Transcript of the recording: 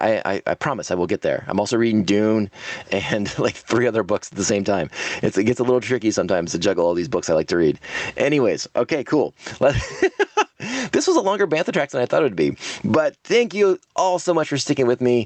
I, I, I promise I will get there. I'm also reading Dune and like three other books at the same time. It's, it gets a little tricky sometimes to juggle all these books I like to read. Anyways, okay, cool. This was a longer Bantha track than I thought it would be. But thank you all so much for sticking with me,